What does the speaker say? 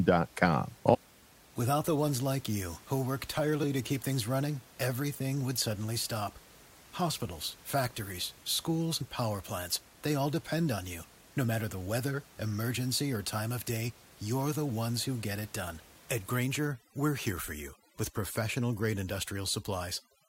Without the ones like you who work tirelessly to keep things running, everything would suddenly stop. Hospitals, factories, schools, and power plants, they all depend on you. No matter the weather, emergency, or time of day, you're the ones who get it done. At Grainger, we're here for you with professional grade industrial supplies.